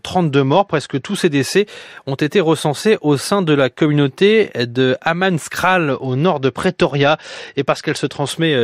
32 morts. Presque tous ces décès ont été recensés au sein de la communauté de Amanskral au nord de Pretoria. Et parce qu'elle se transmet